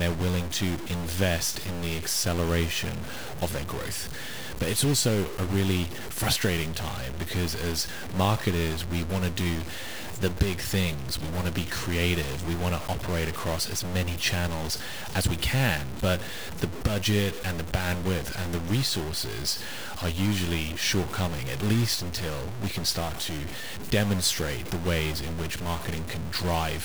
they're willing to invest in the acceleration of their growth. But it's also a really frustrating time because as marketers, we want to do the big things. We want to be creative. We want to operate across as many channels as we can. But the budget and the bandwidth and the resources are usually shortcoming, at least until we can start to demonstrate the ways in which marketing can drive